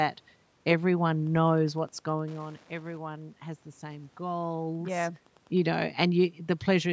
that everyone knows what's going on, everyone has the same goals. Yeah. You know, and you the pleasure